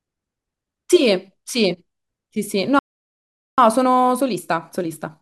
Sì, sì, sì, sì, no, sono solista, solista.